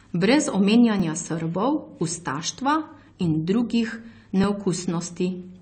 Brez omenjanja Srbov, ustaštva in drugih neokusnosti.